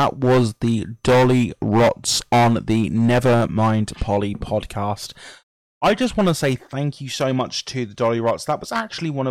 That was the Dollyrots on the Never Mind Polly podcast. I just want to say thank you so much to the Dollyrots. That was actually one